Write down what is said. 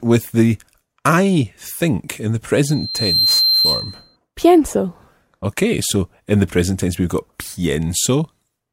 with the I think in the present tense form. Pienso. Okay, so in the present tense, we've got pienso,